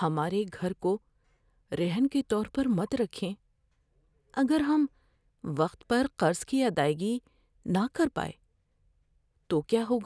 ہمارے گھر کو رہن کے طور پر مت رکھیں۔ اگر ہم وقت پر قرض کی ادائیگی نہ کر پائے تو کیا ہوگا؟